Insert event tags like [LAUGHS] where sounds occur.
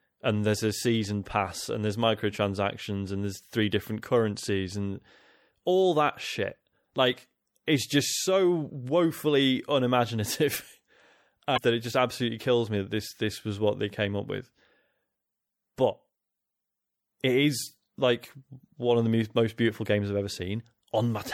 And there's a season pass and there's microtransactions and there's three different currencies and all that shit. Like, it's just so woefully unimaginative. [LAUGHS] that it just absolutely kills me that this this was what they came up with. But it is like one of the most beautiful games I've ever seen on my